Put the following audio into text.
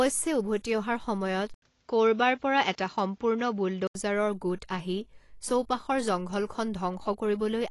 অৱশ্যে উভতি অহাৰ সময়ত ক'ৰবাৰ পৰা এটা সম্পূৰ্ণ বুলড'জাৰৰ গোট আহি চৌপাশৰ জংঘলখন ধ্বংস কৰিবলৈ